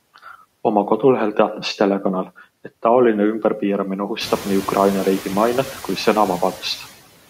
Oma kodulehel teatas telekanal, et taoline ümberpiiramine ohustab nii Ukraina riigi mainet kui sõnavabadust.